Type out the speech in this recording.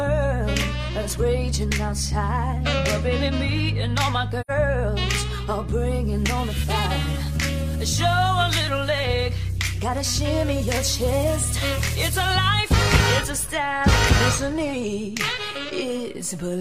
world that's raging outside. But baby, me and all my girls are bringing on the fire. Show a little leg, gotta shimmy your chest. It's a life, it's a style, it's a need, it's